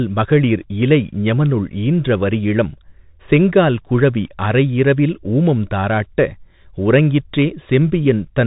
மகளிர் இலை ஞெமலுள் ஈன்ற வரி இளம் செங்கால் குழவி அரை இரவில் ஊமம் தாராட்ட உறங்கிற்றே செம்பியன் தன்